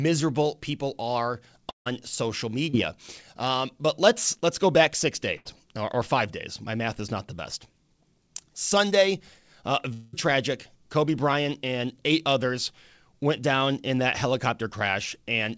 miserable people are on social media. Um, but let's let's go back six days or, or, five days. My math is not the best. Sunday, uh, very tragic. Kobe Bryant and eight others went down in that helicopter crash. And